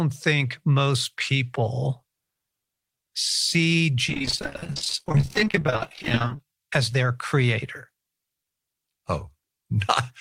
think most people see Jesus or think about him as their creator. Oh, not